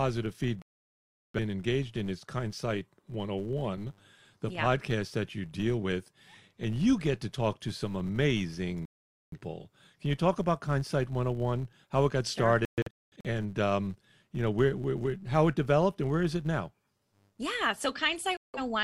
positive feedbacks been engaged in is Kindsight 101, the yeah. podcast that you deal with, and you get to talk to some amazing people. Can you talk about Kindsight 101, how it got sure. started, and um, you know where, where, where how it developed, and where is it now? Yeah. So, Kindsight 101